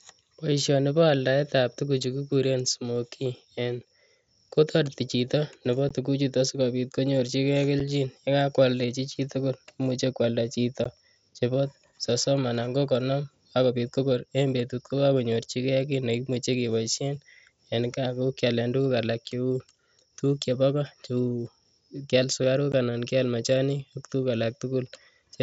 Boishoni ko aldaetab tukuk chuu kikuren smokii en Kotoreti chito tukuchuton sikopit konyorchike kelchin yekakwaldechi chitukul, imuche kwalda chito chebo sosom anan ko konom ko kor en betut ko kokonyorchike kiit nekimuche keboishen en kaa kou kialen tukuk chebo koo cheuu kial sukaruk anan kial machanik ak tukuk alak tukul